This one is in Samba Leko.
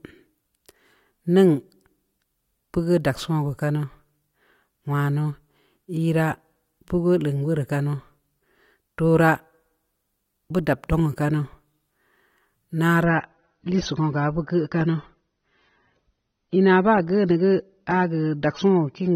ning, beu geuh dagsii wogu kanu wanuu, iiraa, beu geuh leungeureu kanu, tooraa, beu dab donghi kanu, naraa, liisii woga beu kanu, ina baa geun deu, aah geu dagsii wogu kiin